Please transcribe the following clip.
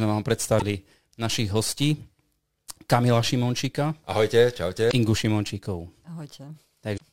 vám predstavili našich hostí. Kamila Šimončíka. Ahojte, čaute. Ingu Šimončíkov. Ahojte. Takže